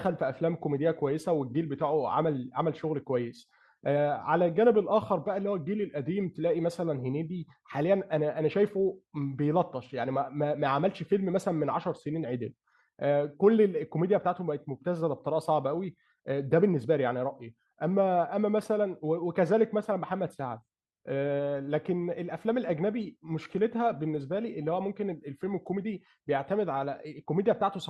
دخل في افلام كوميديه كويسه والجيل بتاعه عمل عمل شغل كويس آه، على الجانب الاخر بقى اللي هو الجيل القديم تلاقي مثلا هنيدي حاليا انا انا شايفه بيلطش يعني ما ما ما عملش فيلم مثلا من 10 سنين عدل آه، كل الكوميديا بتاعته بقت مبتذله بطريقه صعبه قوي آه، ده بالنسبه لي يعني رايي اما اما مثلا و- وكذلك مثلا محمد سعد آه، لكن الافلام الاجنبي مشكلتها بالنسبه لي اللي هو ممكن الفيلم الكوميدي بيعتمد على الكوميديا بتاعته